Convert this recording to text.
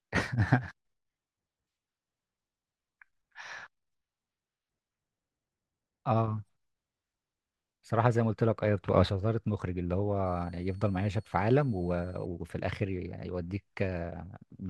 اه صراحة زي ما قلت لك أيوة بتبقى شطارة مخرج اللي هو يعني يفضل معيشك في عالم و... وفي الآخر ي- يعني يوديك آه،